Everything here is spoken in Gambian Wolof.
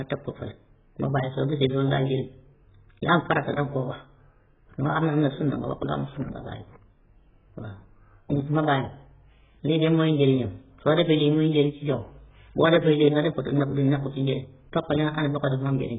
nga teg ko fële, mobile soo gisee loolu lay jëriñ, li am farata danga koo wax lu am nag sunna nga wax ko lu amut sunna nga bàyyi ko waa. Mobile lii de mooy njëriñam soo defee lii muy njëriñ si yow boo deful lii nga def ko te nag du nekkul si njëriñ toppal li nga xam ne boo ko def mu am njëriñ